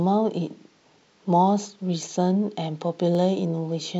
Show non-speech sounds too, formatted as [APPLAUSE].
among it [UNINTELLIGIBLE] recent and popular innovations